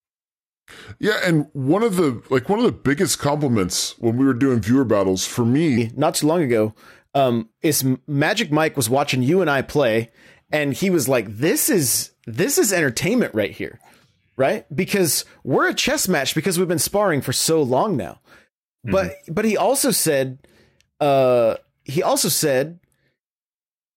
yeah, and one of the like one of the biggest compliments when we were doing viewer battles for me not too long ago um, is Magic Mike was watching you and I play, and he was like, "This is this is entertainment right here, right?" Because we're a chess match because we've been sparring for so long now. Mm-hmm. But but he also said, uh, he also said,